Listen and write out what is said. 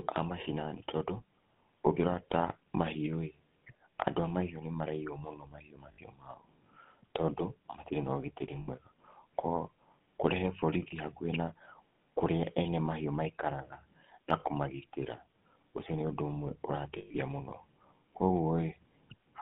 a mashanani tondũ ũngĩrora ta mahiũĩ andũ a mahiũ nĩmaraiywo mũno mahiũ macio mao, tondũ matirĩ nogitĩri mwega, koguo kũrehe borithi hakuhĩ na kũrĩa ene mahiũ maikaraga na kũmagitĩra ũcio nĩ ũndũ ũmwe ũrateithia mũno, koguoĩ